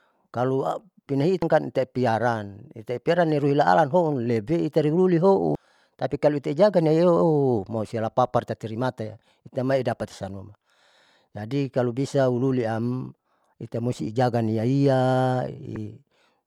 Kalo aupinahi'ittam itaepiaran itaepiara iruilalan houn lebe itarimulu rihoun tati kalo itaejaga iaia lohuooo malusia lapari mataya itamaidapat sanuama, jadi kalobisa aulutu leam itamusti ijaga iaia